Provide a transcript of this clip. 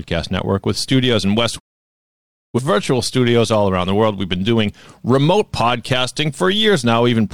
Podcast Network, with studios in Westwood, virtual studios all around the world. We've been doing remote podcasting for years now, even